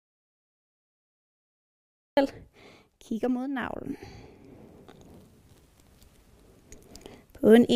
selv, kigger mod navlen. På en